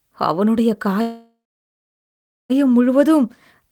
அவனுடைய காயம் முழுவதும்